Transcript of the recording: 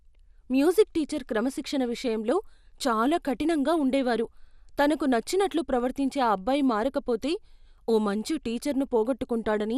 Music teacher క్రమశిక్షణ విషయంలో చాలా కఠినంగా ఉండేవారు. తనకు నచ్చినట్లు ప్రవర్తించే ఆ అబ్బాయి మారకపోతే ఓ మంచి టీచర్ను పోగొట్టుకుంటాడని